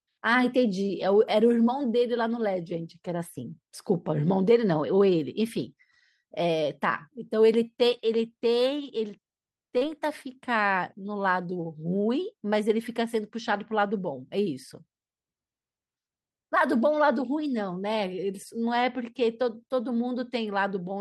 Ah, entendi. É o- Era o irmão dele lá no Legend, que era assim. Desculpa, o irmão dele não, ou ele, enfim. É, tá. Então ele tem, ele tem, ele tenta ficar no lado ruim, mas ele fica sendo puxado pro lado bom. É isso. Lado bom, lado ruim, não, né? Eles, não é porque todo, todo mundo tem lado bom